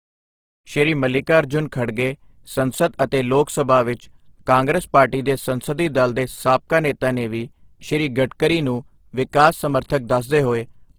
ਸ਼੍ਰੀ ਮਲਿੱਕਾਅਰਜੁਨ ਖੜਗੇ, ਸੰਸਦ ਅਤੇ ਲੋਕ ਸਭਾ ਵਿੱਚ ਕਾਂਗਰਸ ਪਾਰਟੀ ਦੇ ਸੰਸਦੀ ਦਲ ਦੇ ਸਾਬਕਾ ਨੇਤਾ ਨੇ ਵੀ, ਸ਼੍ਰੀ ਗਡਕਰੀ ਨੂੰ ਵਿਕਾਸ ਸਮਰਥਕ ਦੱਸਦੇ ਹੋਏ,